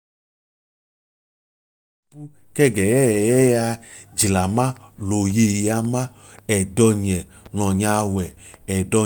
elabọ w'ajẹ l'ipu kẹga ẹyẹẹyi a jilama l'oyeyi a madọnyẹ n'ọnyaa wẹ ẹdọnyẹ